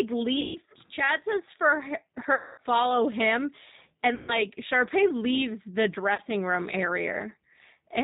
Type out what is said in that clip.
like leaves. Chad says for her follow him. And like Sharpay leaves the dressing room area.